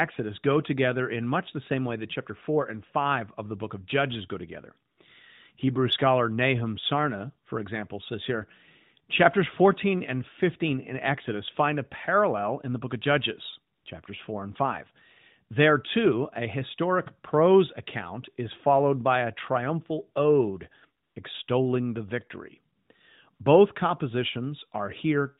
Exodus go together in much the same way that chapter 4 and 5 of the book of Judges go together. Hebrew scholar Nahum Sarna, for example, says here chapters 14 and 15 in Exodus find a parallel in the book of Judges, chapters 4 and 5. There, too, a historic prose account is followed by a triumphal ode extolling the victory. Both compositions are here